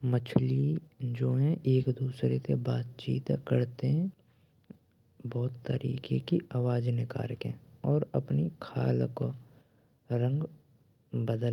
मछली जो हैं एक दूसरे से बातचीत करतीं, बहुत तरीक के आवाज निकाल कै और अपनी खाल को रंग बदल